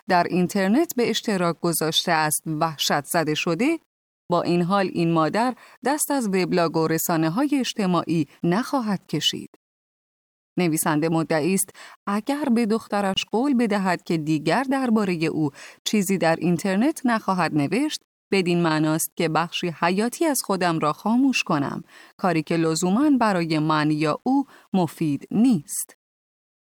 در اینترنت به اشتراک گذاشته است وحشت زده شده با این حال این مادر دست از وبلاگ و رسانه های اجتماعی نخواهد کشید. نویسنده مدعی است اگر به دخترش قول بدهد که دیگر درباره او چیزی در اینترنت نخواهد نوشت بدین معناست که بخشی حیاتی از خودم را خاموش کنم کاری که لزوما برای من یا او مفید نیست